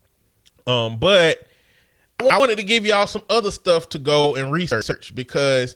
Um, but I wanted to give y'all some other stuff to go and research because